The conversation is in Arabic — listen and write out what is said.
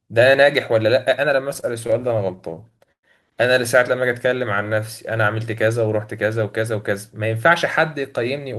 ده ناجح ولا لا انا لما اسال السؤال ده انا غلطان انا لساعة لما اجي اتكلم عن نفسي انا عملت كذا ورحت كذا وكذا وكذا ما ينفعش حد يقيمني يقول